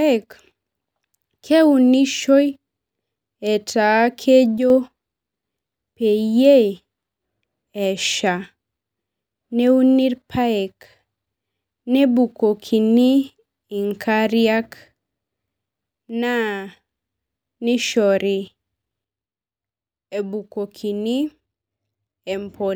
, keunishoi etaa kejo pee esha , neuni irpaek , nebukuni inkariak , naa nishoru ebukokini